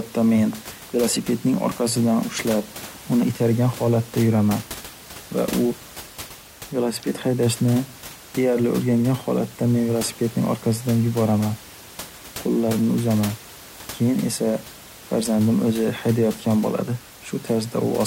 men velosipedni orqasidan ushlab, uni itargan holatda yuraman. Va u velosiped haydashni deyarli o’rgangan holatda men velosipedning orqasidan yuboraman qo’llarimni uzaman. Keyin esa farzandim o’zi haydayotgan bo’ladi. Shu tarzda u